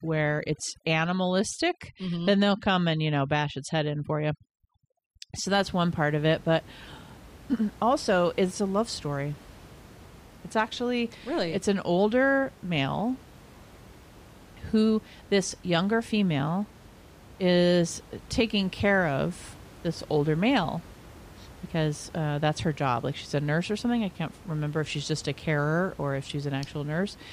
where it's animalistic mm-hmm. then they'll come and you know bash its head in for you so that's one part of it but also it's a love story it's actually really it's an older male who this younger female is taking care of this older male because uh, that's her job. Like she's a nurse or something. I can't remember if she's just a carer or if she's an actual nurse,